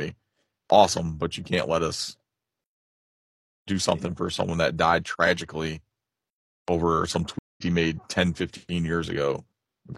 Awesome, but you can't let us do something for someone that died tragically over some tweets he made 10, 15 years ago.